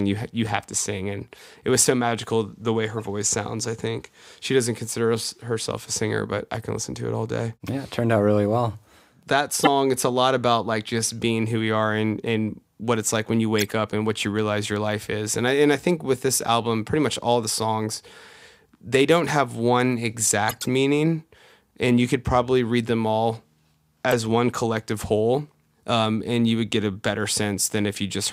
You ha- you have to sing, and it was so magical the way her voice sounds. I think she doesn't consider herself a singer, but I can listen to it all day. Yeah, it turned out really well. That song, it's a lot about like just being who we are and and what it's like when you wake up and what you realize your life is. And I and I think with this album, pretty much all the songs, they don't have one exact meaning, and you could probably read them all as one collective whole, um, and you would get a better sense than if you just